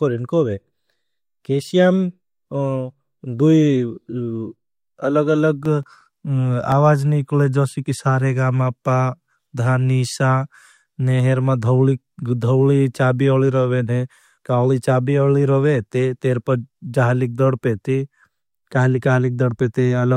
करें कोई। केशियां अलग अलग आवाज निकले। जासी की सारे गामा पा, धा, नीशा, नेहर मा धवली चाबी अली रहे ने। काली चाबी अली रहे थे, तेर पर जाहलीक दडपे थी, काली कालीक दडपे थे अलग